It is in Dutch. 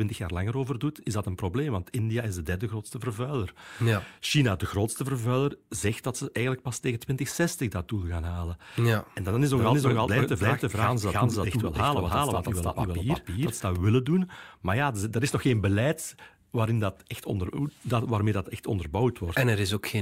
twintig jaar langer over doet, is dat een probleem, want India is de derde grootste vervuiler. Ja. China, de grootste vervuiler, zegt dat ze eigenlijk pas tegen 2060 dat doel gaan halen. Ja. En dan is nog altijd, blijft de vraag, gaan ze dat doel echt wel halen? Want dat staat nu wel op papier, dat ze dat willen doen. Maar ja, er is nog geen beleid waarin dat echt onder, dat, waarmee dat echt onderbouwd wordt. En er is ook geen